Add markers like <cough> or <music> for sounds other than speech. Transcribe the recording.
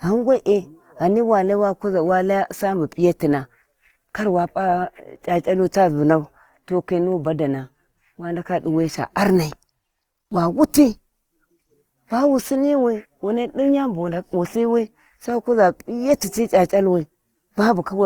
ghan we'e wa lai wa <hesitation> usani bu p`iyatina kar wa p`a c`acialu ta vulau, to kiyi nu badau wo ndakdi wuya ca arnai wa wuti bawu siniwi wuna diu yanibu hesitation sai wa kuza p`itayin ti c`acalwi babu